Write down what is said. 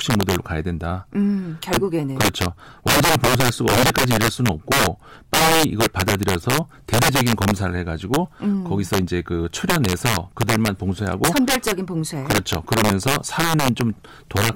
모델로 가야 된다. 음, 결국에는 그, 렇죠 완전히 봉쇄할 수가 언제까지 이럴 수는 없고 빨리 이걸 받아들여서 대대적인 검사를 해 가지고 음. 거기서 이제 그 출연해서 그들만 봉쇄하고 선별적인 봉쇄. 그렇죠. 그러면서 사회는 좀